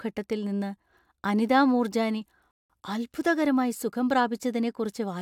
ഘട്ടത്തിൽ നിന്ന് അനിത മൂർജാനി അത്ഭുതകരമായി സുഖം പ്രാപിച്ചതിനെക്കുറിച്ച്